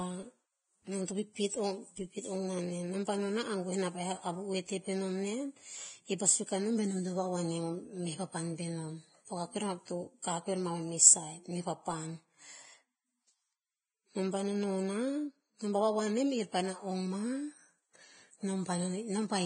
hour, nom to pipit ong, pipit ong na nen. Nom pa no nah agoeh na paeh a avu oeteh pe nom nen, ki pah sue ka nom be nom to vauhuan nem meh papan pe nom. To kakoe ro ma to kakoe ro ma pa meh saet, meh papan. Nom paena no nah, nom pa vauhuan nem, ir paena ong ma, nom pah- nom pah